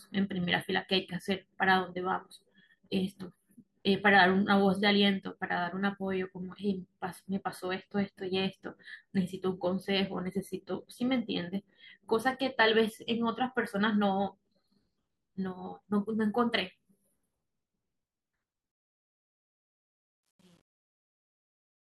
en primera fila, qué hay que hacer, para dónde vamos, esto. eh, para dar una voz de aliento, para dar un apoyo, como, "Hey, pas- me pasó esto, esto y esto, necesito un consejo, necesito, si me entiendes? Cosa que tal vez en otras personas no, no, no, no encontré. Sí,